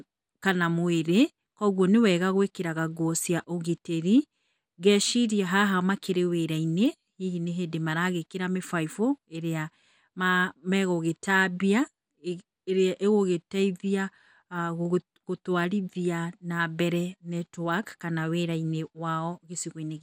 kana mwĩrĩ. Koguo nĩ wega gwĩkĩraga nguo cia ũgitĩrii ngeciria haha makĩrĩ wĩra- inĩ hihi nĩ hĩndĩ maragĩkĩra mĩbaibũ ĩrĩa megũgĩtambia ĩrĩa ĩgĩgũteithia gũtwarithia na mbere netwaki kana wĩra inĩ wao gĩcigo inĩ